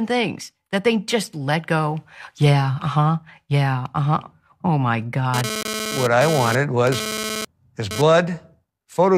things that they just let go. Yeah, uh huh. Yeah, uh huh. Oh my God. What I wanted was his blood,